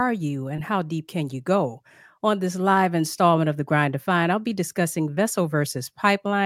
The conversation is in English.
you and how deep can you go? On this live installment of The Grind Defined, I'll be discussing vessel versus pipeline